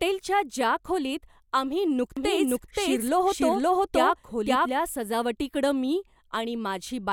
हॉटेलच्या ज्या खोलीत आम्ही नुकतेच शिरलो होतो त्या खोलीतल्या सजावटीकडं मी आणि माझी